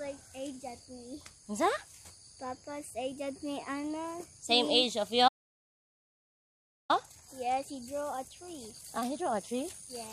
like age at me. What? that? Papa's age at me, Anna. Same he, age of you? Yes, he drew a tree. Ah, he drew a tree?